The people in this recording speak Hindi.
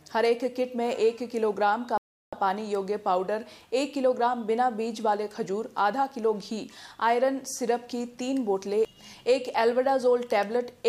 हर एक किट में एक किलोग्राम का पानी योग्य पाउडर एक किलोग्राम बिना बीज वाले खजूर आधा किलो घी आयरन सिरप की तीन बोतलें एक एल्वेडाजोल टैबलेट